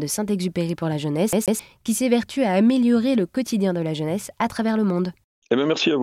de Saint-Exupéry pour la jeunesse, qui s'évertue à améliorer le quotidien de la jeunesse à travers le monde. Eh bien, merci à